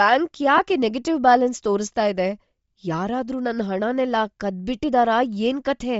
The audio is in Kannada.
ಬ್ಯಾಂಕ್ ಯಾಕೆ ನೆಗೆಟಿವ್ ಬ್ಯಾಲೆನ್ಸ್ ತೋರಿಸ್ತಾ ಇದೆ? ಯಾರಾದ್ರೂ ನನ್ನ ಹಣನೆಲ್ಲ ಕದ್ಬಿಟಿದಾರಾ ಏನ್ಕಥೆ?